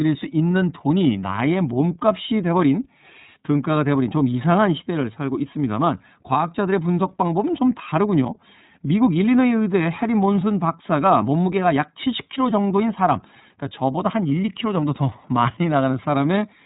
수 있는 돈이 나의 몸값이 돼버린 등가가 돼버린 좀 이상한 시대를 살고 있습니다만 과학자들의 분석 방법은 좀 다르군요. 미국 일리노이 의대 해리 몬슨 박사가 몸무게가 약 70kg 정도인 사람, 그러니까 저보다 한 1, 2kg 정도 더 많이 나가는 사람의